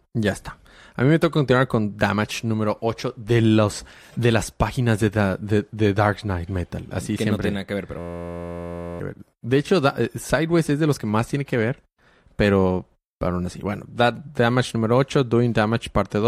Ya está. A mí me toca continuar con Damage número 8 de, los, de las páginas de, Dark Knight Metal. Así que siempre. no tiene nada que ver, pero ver. De hecho, eh, Sideways es de los que más tiene que ver, pero, para aún así. Bueno, Damage número 8, Doing Damage parte